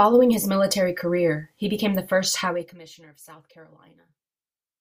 Following his military career he became the first Highway Commissioner of South Carolina.